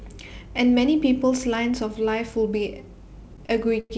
and many people's lines of life will be aggregated